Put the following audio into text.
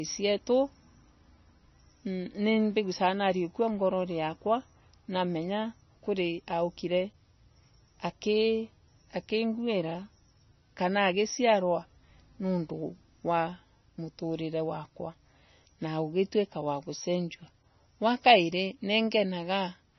sietu. Nimbiguraga narikua ngorori yakwa namenya kuri aukire akinguira kana agiaciarwa niundu wa muturire wakwa. na ugituika wa gusenjua. Wa kairi ningenaga